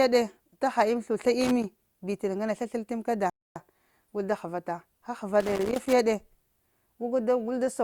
yaɗe vita ha imma slusla immi bita im bit na ŋgane slaslal im kada gu da ghəvate haghəva ɗe yat ya ɗe guka da guda